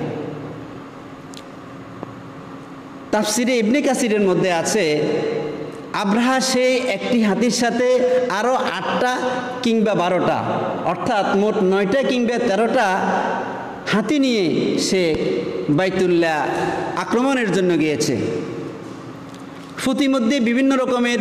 তাফসিরে ইবনে কাসিরের মধ্যে আছে আব্রাহা সেই একটি হাতির সাথে আরও আটটা কিংবা বারোটা অর্থাৎ মোট নয়টা কিংবা তেরোটা হাতি নিয়ে সে বাইতুল্লাহ আক্রমণের জন্য গিয়েছে প্রতিমধ্যে বিভিন্ন রকমের